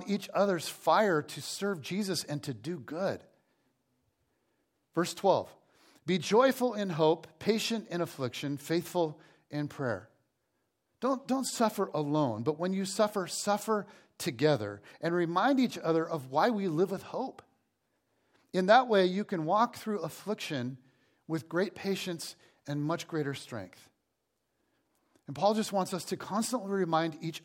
each other's fire to serve Jesus and to do good. Verse 12 Be joyful in hope, patient in affliction, faithful in prayer. Don't, don't suffer alone, but when you suffer, suffer together and remind each other of why we live with hope. In that way, you can walk through affliction with great patience and much greater strength. And Paul just wants us to constantly remind each